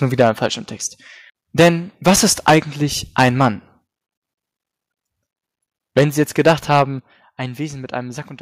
nun wieder ein falscher Text. Denn was ist eigentlich ein Mann? Wenn Sie jetzt gedacht haben, ein Wesen mit einem Sack und